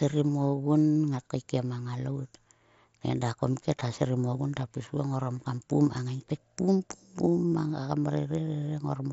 srim o gun, ngat kaekiem a ngalout. Enda a komkie ta srim o gun, ta pis kuon. Ta ngorom kam pum ka ngaingtek, pum, pum, pum mang a rere. Ngormor